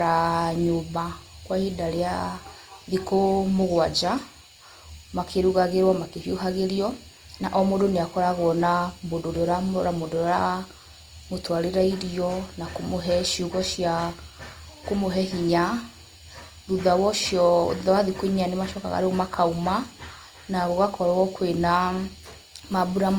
nyũmba kwa ihinda rĩa thikũ mũgwanja makĩrugagĩrwo makĩhiuhagĩrio, mũndũ nĩ akoragwo na mũndũ ũrĩa ũramũrora mũndũ ũrĩa ũramũtwarĩra irio na kũmũhe irio na kũmũhe ciugo cia kũmũhe hinya na thutha wa ũcio, thutha wa thikũ inya nĩ macokaga makauma na gũgakorwo kwĩna mambura